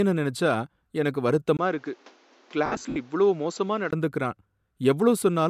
நினைச்சா எனக்கு வருத்தமா இருக்கு. கிளாஸ்ல இவ்ளோ மோசமா நடந்துக்குறான், எவ்ளோ சொன்னாலும்